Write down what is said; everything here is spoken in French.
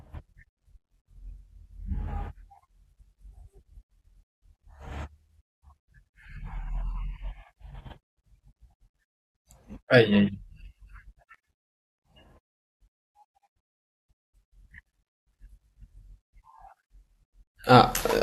Aïe, aïe. Ah,